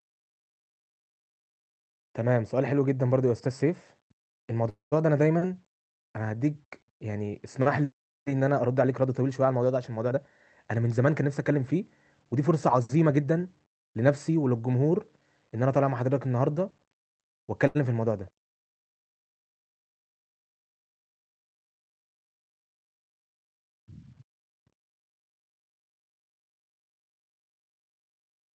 تمام سؤال حلو جدا برضو يا استاذ سيف الموضوع ده انا دايما انا هديك يعني اسمح لي ان انا ارد عليك رد طويل شويه على الموضوع ده عشان الموضوع ده انا من زمان كان نفسي اتكلم فيه ودي فرصه عظيمه جدا لنفسي وللجمهور ان انا طالع مع حضرتك النهارده واتكلم في الموضوع ده